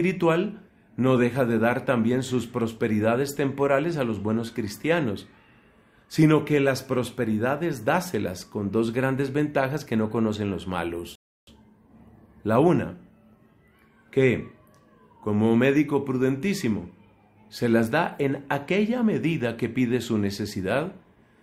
espiritual, no deja de dar también sus prosperidades temporales a los buenos cristianos, sino que las prosperidades dáselas con dos grandes ventajas que no conocen los malos. La una, que, como médico prudentísimo, se las da en aquella medida que pide su necesidad,